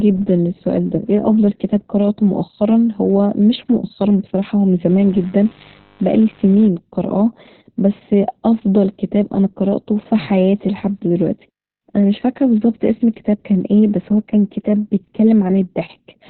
جدا للسؤال دا ايه افضل كتاب قرأته مؤخرا هو مش مؤخرا هو بصراحه من زمان جدا بقالي سنين قرءاه بس افضل كتاب انا قرأته في حياتي لحد دلوقتي انا مش فاكره بالظبط اسم الكتاب كان ايه بس هو كان كتاب بيتكلم عن الضحك